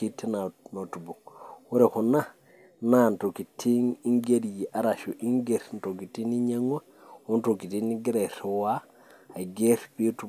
tina notebook ore kuna naa intokitin ninyang'ua niger pee itum